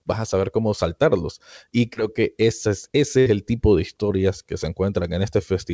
vas a saber cómo saltarlos. Y creo que ese es, ese es el tipo de historias que se encuentran en este festival